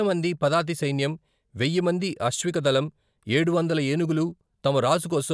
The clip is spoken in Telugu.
మంది పదాతి సైన్యం, వెయ్య మంది అశ్విక దళం, ఏడువందల ఏనుగులు తమ రాజు కోసం